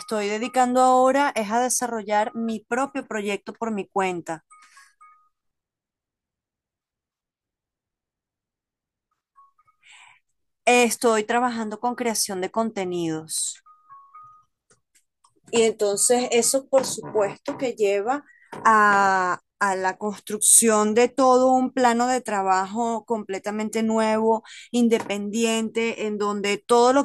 estoy dedicando ahora es a desarrollar mi propio proyecto por mi cuenta. Estoy trabajando con creación de contenidos. Y entonces eso, por supuesto, que lleva a, a la construcción de todo un plano de trabajo completamente nuevo, independiente, en donde todo lo